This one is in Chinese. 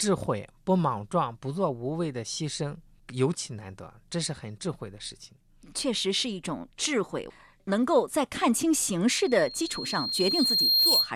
智慧，不莽撞，不做无谓的牺牲，尤其难得，这是很智慧的事情，确实是一种智慧。能够在看清形势的基础上决定自己做还